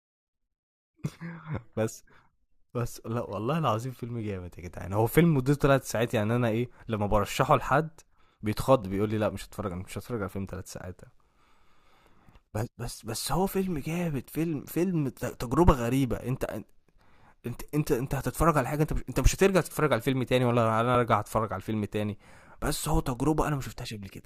بس بس لا والله العظيم فيلم جامد يا جدعان هو فيلم مدته ثلاث ساعات يعني انا ايه لما برشحه لحد بيتخض بيقول لي لا مش هتفرج انا مش هتفرج على فيلم ثلاث ساعات ده. بس بس بس هو فيلم جامد فيلم فيلم ت- تجربة غريبة انت انت انت انت هتتفرج على حاجة انت مش انت مش هترجع تتفرج على الفيلم تاني ولا انا ارجع اتفرج على الفيلم تاني بس هو تجربة انا ما شفتهاش قبل كده